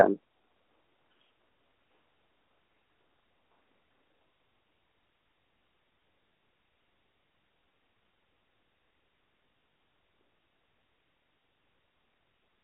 يعني